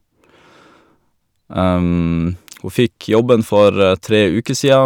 Hun fikk jobben for tre uker sia.